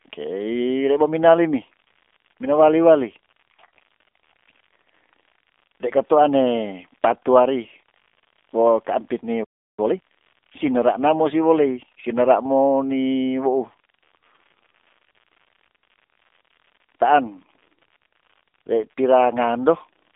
kei re me mina lemi mina wali wali de ketuane patuari wo kaampit nei wolei sinera na mo si wolei si nera moni weu taan rei pirangando